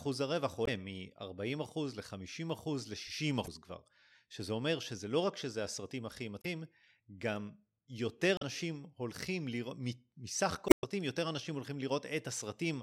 הרווח עולה מ-40% ל-50% ל-60% כבר. שזה אומר שזה לא רק שזה הסרטים הכי מצליחים, גם יותר אנשים הולכים לראות, מסך כל הסרטים, יותר אנשים הולכים לראות את הסרטים